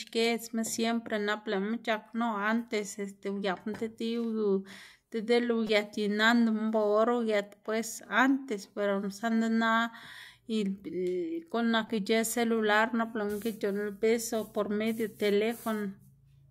xkiedzma siempre nap lëꞌma c̲h̲ak, no antes este uyapna ti tiy uyu ti diꞌl uyët y nandama ba or uyët pues antes pero saꞌnde na y guꞌn ic̲h̲ë celular nap lëꞌ guꞌn ki c̲h̲uꞌnnla bis o por medio teléfono.